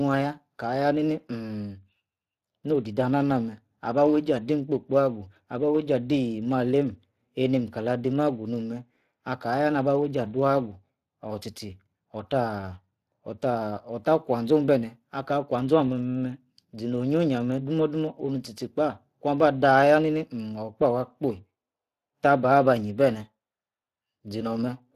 ah-yah kayanini uhmm no'didei anah-nah meh a bah weijei adim kpo-kpo aguh, aba weijei adi malerm einim kala adinn agun'h meh, akaya naba weijei adua agu, or-tchi-tchi or-ttah or-ttah or-ttah kwian-zone benneh aka kwanzine ah-meh ali-meh-meh, zino-onyio-nyi ah meh dumor-dumor onu tchi-tchi kpah kuan ba dah yah nini uhm okpah-wah-kpoi tah babah nyi benneh, zinor meh